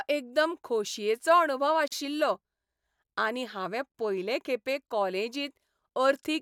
एकदम खोशयेचो अणभव आशिल्लो आनी हांवें पयलें खेपे कॉलेजींत अर्थीक